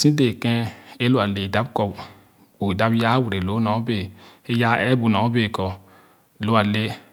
ɛɛbu nyo bee kɔ lo ale